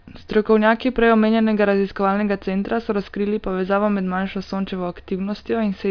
Strokovnjaki prej omenjenega raziskovalnega centra so razkrili povezavo med manjšo Sončevo aktivnostjo in